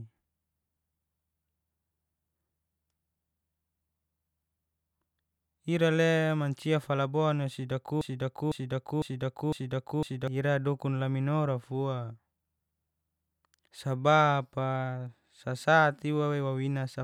ira le mancia falabona dakuk ira dokun laminora fua, sabap sasatiwa wawina sa